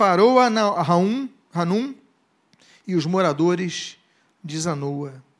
reparou a Hanum, Hanum e os moradores de Zanoa.